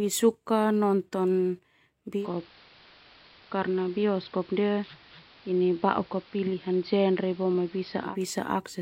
Suka nonton bioskop karna bioskop ndia pilihan genre boma bisa akses